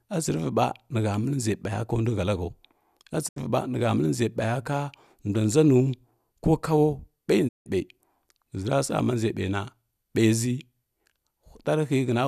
a tsirivə ɓa nihə məli nʒe ɓai ka duhəlahəu a tsirivi ɓa nihə məli nʒe kau ndua nʒanu ko kawa ɓai ɓai nʒhəzirasa ma nʒe ɓaina ɓaiʒi dartie ghəna